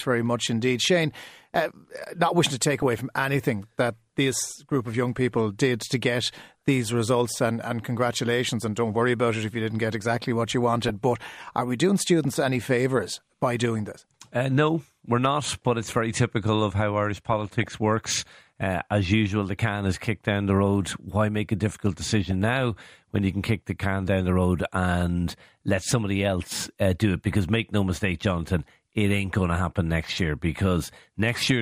very much indeed. Shane, uh, not wishing to take away from anything that this group of young people did to get these results and, and congratulations and don't worry about it if you didn't get exactly what you wanted. But are we doing students any favours by doing this? Uh, no, we're not, but it's very typical of how Irish politics works. Uh, as usual, the can is kicked down the road. Why make a difficult decision now when you can kick the can down the road and let somebody else uh, do it? Because make no mistake, Jonathan, it ain't going to happen next year because next year